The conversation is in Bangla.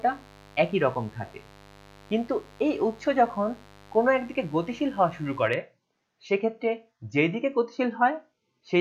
একই রকম থাকে কিন্তু এই উৎস যখন কোনো একদিকে গতিশীল হওয়া শুরু করে সেক্ষেত্রে যেদিকে গতিশীল হয় সেই